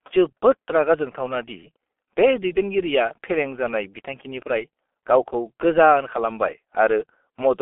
जोबोद रागा जोंथावना दि बे दैदेनगिरिया फेलें जानाय बिथांखिनिफ्राय गावखौ गोजान खालामबाय आरो